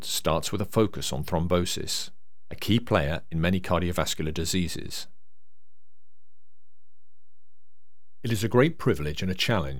starts with a focus on thrombosis, a key player in many cardiovascular diseases. It is a great privilege and a challenge